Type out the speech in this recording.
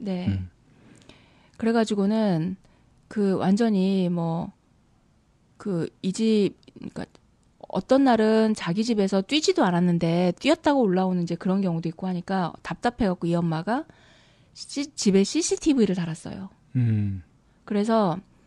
네. 음. 그래가지고는 그 완전히 뭐 그 이 집 그러니까 어떤 날은 자기 집에서 뛰지도 않았는데 뛰었다고 올라오는 이제 그런 경우도 있고 하니까 답답해갖고 이 엄마가 시, 집에 CCTV를 달았어요. 음. 그래서